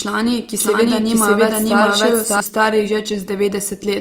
člani, ki seveda nimajo več staršev, so stari že čez devetdeset